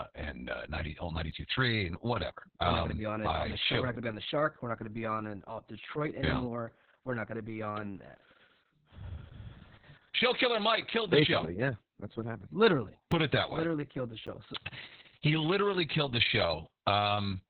and uh, 90 92.3 and whatever. We're not going to um, be on, it, on the show. We're not going to be on the Shark. We're not going to be on an alt Detroit anymore. Yeah. We're not going to be on. Uh, Show Killer Mike killed the Basically, show. yeah, that's what happened. Literally. Put it that way. Literally killed the show. So He literally killed the show. Um,